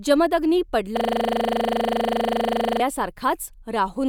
जमदग्नी पडला सारखाच राहून